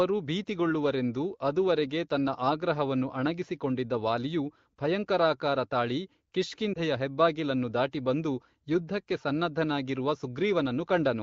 ಅವರು ಭೀತಿಗೊಳ್ಳುವರೆಂದು ಅದುವರೆಗೆ ತನ್ನ ಆಗ್ರಹವನ್ನು ಅಣಗಿಸಿಕೊಂಡಿದ್ದ ವಾಲಿಯು ಭಯಂಕರಾಕಾರ ತಾಳಿ ಕಿಷ್ಕಿಂಧೆಯ ಹೆಬ್ಬಾಗಿಲನ್ನು ದಾಟಿಬಂದು ಯುದ್ಧಕ್ಕೆ ಸನ್ನದ್ಧನಾಗಿರುವ ಸುಗ್ರೀವನನ್ನು ಕಂಡನು